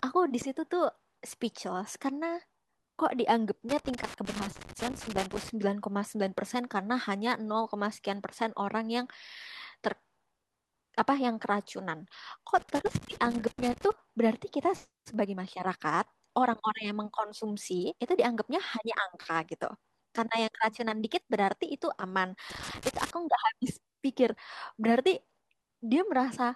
aku di situ tuh speechless karena kok dianggapnya tingkat keberhasilan 99,9% karena hanya 0, sekian persen orang yang ter apa yang keracunan. Kok terus Iya. dianggapnya itu berarti kita sebagai masyarakat, orang-orang yang mengkonsumsi itu dianggapnya hanya angka gitu. Karena yang keracunan dikit berarti itu aman. Itu aku nggak habis pikir. Berarti dia merasa